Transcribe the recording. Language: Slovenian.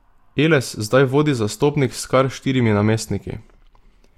Eles zdaj vodi zastopnik s kar štirimi namestniki.